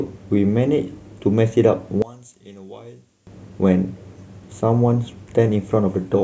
we manage to mess it up once in a while when someone stand in front of the door